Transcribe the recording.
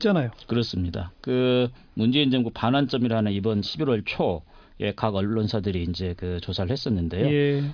있잖아요. 그렇습니다. 그 문재인 정부 반환점이라는 이번 11월 초 예, 각 언론사들이 이제 그 조사를 했었는데요. 예.